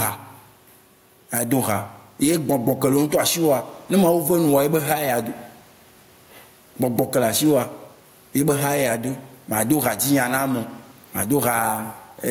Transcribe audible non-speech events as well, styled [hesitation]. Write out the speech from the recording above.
ha. Ado ha, ye gbɔgbɔ ke le wò ŋutɔ asi wòa, ne Mawu ve nuwoa, yebe ha ye ado. Gbɔgbɔ ke le asi wòa, yebe ha ye ado. Ma ado ha dzi nya na ame oo, ma ado ha [hesitation]